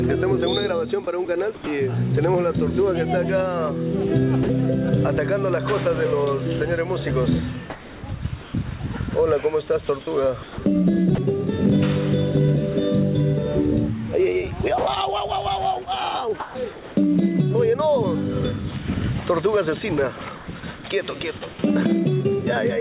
estamos en una grabación para un canal y tenemos la tortuga que está acá atacando las cosas de los señores músicos. Hola, ¿cómo estás, tortuga? ¡Ay, ay, ay! ay oye no! Tortuga asesina. Quieto, quieto. Ya, ya,